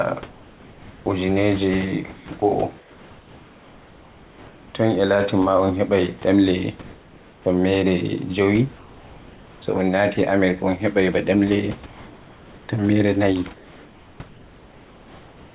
ujineje goo, ton e Latin ma un heɓaay ba ɗemle temmeɗɗe jewi, so un naati Amirk un heɓaay ɗemle ba temmeɗɗe nayi.